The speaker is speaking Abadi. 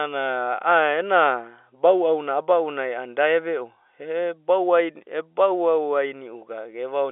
a'anana a'a ena bau'auna aba'unai a'ana da eve'o ebau ai, ebauau aini'u gaga